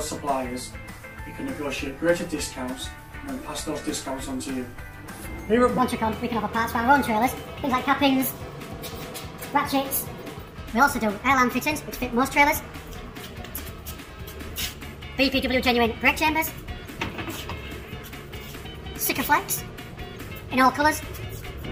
those suppliers, we can negotiate greater discounts and then pass those discounts on to you. Here at Montracon, we can offer parts for our own trailers, things like cappings, ratchets, we also do airline fittings, which fit most trailers. BPW genuine brake chambers. Sikaflex in all colours.